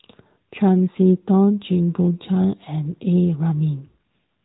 Chiam See Tong Jit Koon Ch'ng and A Ramli